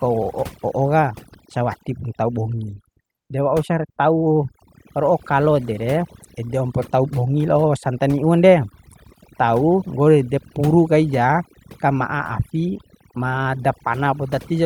wo'o o'o ka sawatip ntau bongi dewausar tau ro'o kalo dere ede ompo tau bongi lao santa niu kande tau nggori ede puru kaija ka ma'a afi ma dapana poda tija